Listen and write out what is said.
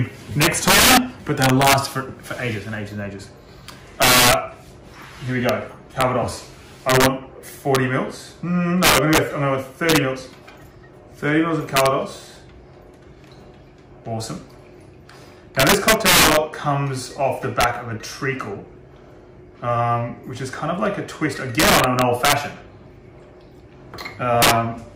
next time, but they'll last for, for ages and ages and ages. Uh, here we go, Calvados. I want 40 mils. Hmm, no, I'm gonna go, I'm gonna go 30 mils. 30 mils of Calvados. Awesome. Now this cocktail comes off the back of a treacle, um, which is kind of like a twist again on an old fashioned, um,